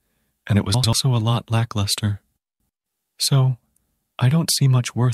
and it was also a lot lackluster. So, I don't see much worth